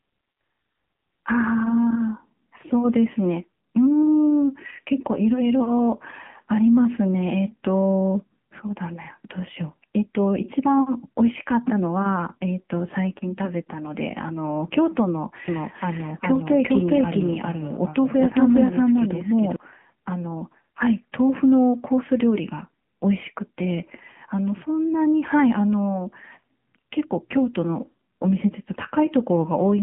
ああ、そうですね。うーん。結構いろいろありますね。えっと、そうだね。どうしよう。えっと、一番美味しかったのは、えっと、最近食べたので、あの、京都の、あの、京都駅にある、あの、お豆腐屋さんなんですけども、あの、はい、豆腐のコース料理が美味しくて、あの、そんなに、はい、あの、結構京都のお店ってちょっと高いところが多い